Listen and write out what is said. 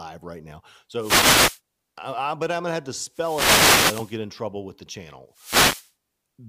live right now. So, I, I, but I'm gonna have to spell it out so I don't get in trouble with the channel.